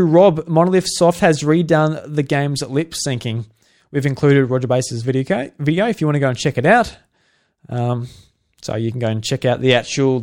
Rob, Monolith Soft has redone the game's lip syncing. We've included Rogersbase' video, video if you want to go and check it out. Um, so you can go and check out the actual